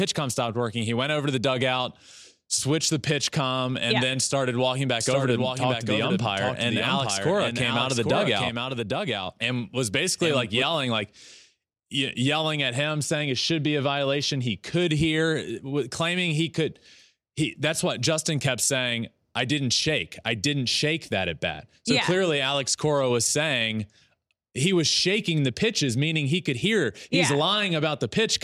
PitchCom stopped working. He went over to the dugout, switched the PitchCom, and yeah. then started walking back over to talk to the umpire. And Alex Cora came out of the dugout and was basically like yelling, like yelling at him, saying it should be a violation. He could hear, claiming he could. He that's what Justin kept saying. I didn't shake. I didn't shake that at bat. So yeah. clearly, Alex Cora was saying he was shaking the pitches, meaning he could hear. He's yeah. lying about the PitchCom,